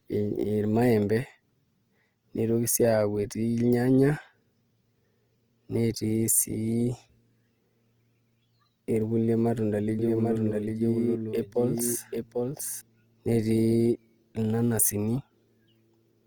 irmaembe nitoki sii aaku etii irnyanya netii sii irkulie matunda lijio kulo looji apples netii irnanasini